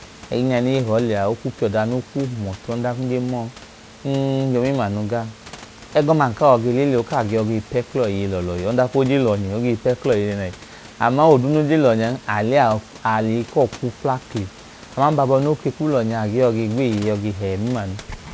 ẹgẹẹ nẹ e ge he ọọ lẹ a, o kwu piya ọda nẹ o kwu hum ọtu, ọdanka ng jen ma ọọn, ng yọ mẹmla anu glan. Ẹgọma num kla yọi le lẹ, o ge pẹ kla ọọ iye lọọlọhi, ọdanka o je lọhin, o gee pẹ klọ iye lọọlọhi. Aman oduu noo je lọhin, a le a lẹ eyi kuwọ kwu kla kli. Aman o ke kwu lọhi a, a ge yọi le ge gweeye yọ ge hẹhẹ mẹmla anu.